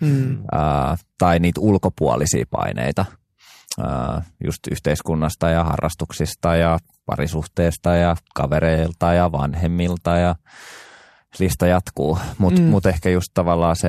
mm. ää, tai niitä ulkopuolisia paineita ää, just yhteiskunnasta ja harrastuksista ja parisuhteesta ja kavereilta ja vanhemmilta ja lista jatkuu. Mutta mm. mut ehkä just tavallaan se,